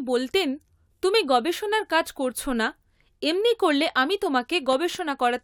বলতেন তুমি গবেষণার কাজ করছ না এমনি করলে আমি তোমাকে গবেষণা করাতে